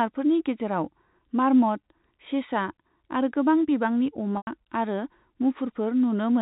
जुनारफोरनि गेजेराव, मार्मट, सेसा आरो गोबां बिबांनि अमा आरो मुफुरफोर नुनो